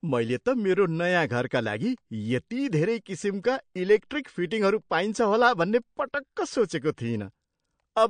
मैले त मेरो नयाँ घरका लागि यति धेरै किसिमका इलेक्ट्रिक फिटिङहरू पाइन्छ होला भन्ने पटक्क सोचेको थिइनँ।